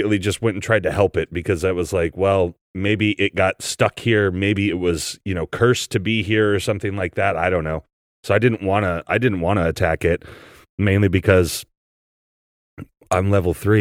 just went and tried to help it because I was like, well, maybe it got stuck here, maybe it was, you know, cursed to be here or something like that. I don't know. So I didn't want to I didn't want to attack it mainly because I'm level 3